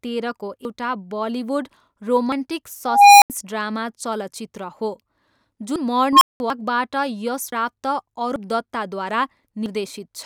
तेह्रको एउटा Bollywood romantic suspense drama चलचित्र हो जुन मर्निङ वाकबाट यशप्राप्त अरुप दत्ताद्वारा निर्देशित